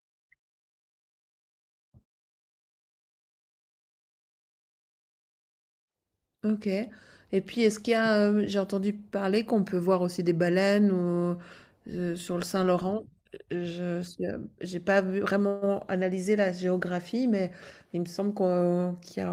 OK. Et puis est-ce qu'il y a, heu, j'ai entendu parler qu'on peut voir aussi des baleines ou, heu, sur le Saint-Laurent. Je sais, j'ai pas vu vraiment analysé la géographie, mais il me semble qu'on qu'il y